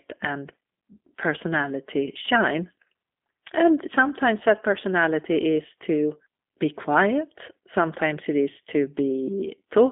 and personality shine. And sometimes that personality is to be quiet, sometimes it is to be